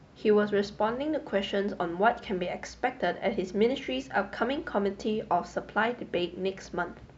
he was responding the questions on what can be expected at his ministry's upcoming Committee of Supply debate next month